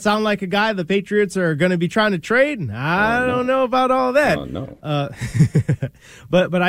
sound like a guy the Patriots are going to be trying to trade? Oh, I uh, no. don't know about all that. Oh, uh, no. but but